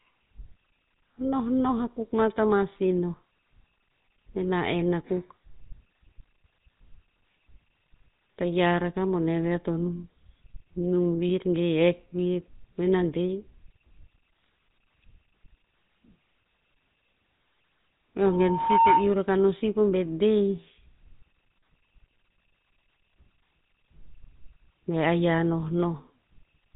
nohnoh akuk ma ta ma si noh. Ven na en akuk. Tayiah rakah bone ve ea to nung. Nung vir ge hek vir ve na de. Eo gen si to iu rakah no po birthday, be ayia nohnoh.